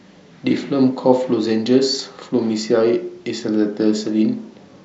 Difflam Cough Lozenges Fluimucil Acetylcysteine